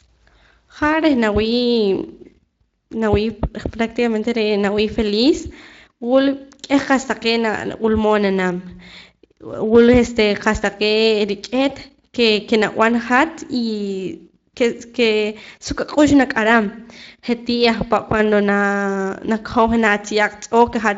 Jaa reh nawii' nawii' reh prácticamente reh nawii' feliz wul k'eh qa'sa taqee' wulmood nanam wul este qa'sa taqee' rich'eet ke ke nab'an hat y ke ke suq ak'ux nak'aram je'tii ahpa' cuando naa nakojom jenaj atziyaaq tz'oo' ke hat